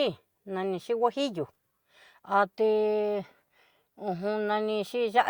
nani xhí huajillo, até nani xhi ya'á